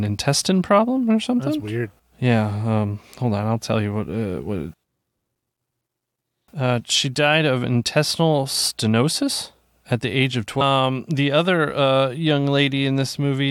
intestine problem or something. That's weird. Yeah. Um, hold on, I'll tell you what. Uh, what. uh, she died of intestinal stenosis at the age of twelve. um, the other uh, young lady in this movie,